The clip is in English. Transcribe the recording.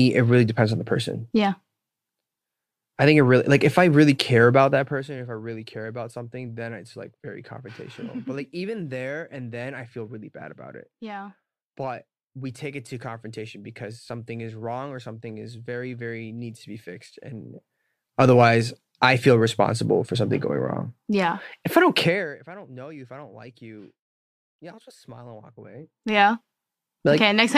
it really depends on the person. Yeah. I think it really, like, if I really care about that person, if I really care about something, then it's like very confrontational. but like, even there and then, I feel really bad about it. Yeah. But we take it to confrontation because something is wrong or something is very, very needs to be fixed. And otherwise, I feel responsible for something going wrong. Yeah. If I don't care, if I don't know you, if I don't like you, yeah, I'll just smile and walk away. Yeah. Like, okay, next